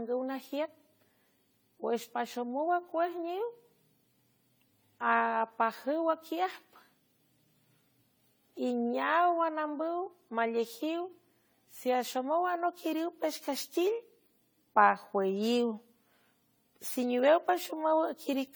najiüt wüx paxomüw acuej niw apajüw aquiejp y neaw anambüw malejiw seaxomüw anoiiriw pexcaxtil pajuüyiw siniwew paxomüw quiricüec